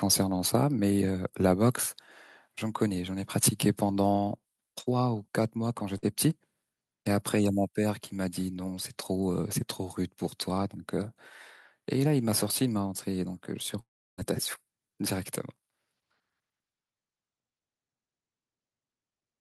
concernant ça, mais euh, la boxe, j'en connais. J'en ai pratiqué pendant trois ou quatre mois quand j'étais petit. Et après, il y a mon père qui m'a dit non, c'est trop, euh, c'est trop rude pour toi. Donc euh, Et là, il m'a sorti, il m'a rentré, donc euh, je suis natation directement.